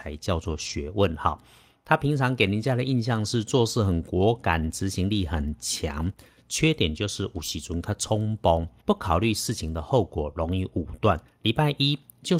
叫做学问好。他平常给人家的印象是做事很果敢，执行力很强。缺点就是午时准他冲动，不考虑事情的后果，容易武断。礼拜一就